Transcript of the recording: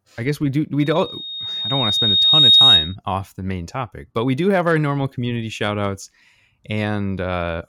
I guess we do. We don't. I don't want to spend a ton of time off the main topic, but we do have our normal community shoutouts and uh,